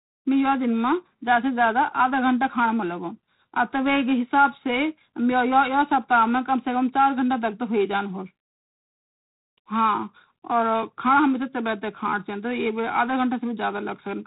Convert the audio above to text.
में यो दिन माँ ज्यादा से ज्यादा आधा जनता खानु माँ लगुंडु और मेरु सबसे यो सबब काम माँ मेरु कम से कम तीन चार घंटा टक्क तोह वे ज्यांदु वलो हा और खानु हमेसा चबे ते कानू पड़दु आधा घंटा से ज्यादा भी